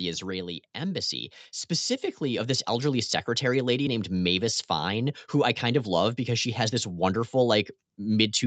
the Israeli embassy, specifically of this elderly secretary lady named Mavis Fine, who I kind of love because she has this wonderful, like, mid